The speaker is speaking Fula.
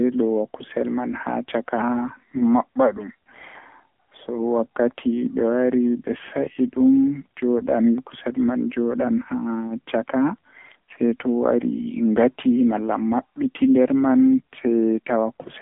e njooɗa njaltina